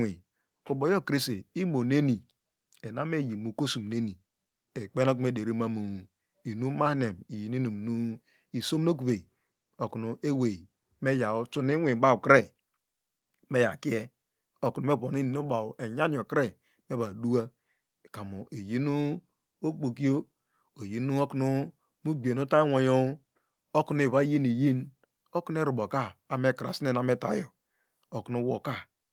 inwi uboyo krese imoneni emnabomeyi mi iko sumemi ikpeneokun me deri mam inumahine iyi mi imumisomnokweni okunu awey meyaw tumi inwibaw kre megake okunu baw meyaw tunuinim baw eyam urw meva dua konu oyinu okpoki yo oyinu olan mu gbiene utarwayo okun ivayiniyin okunu eruboka rkrasne aboretayo okunu woka